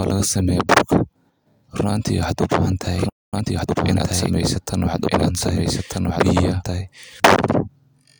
waxaa laga sameeya bur iyo qamiir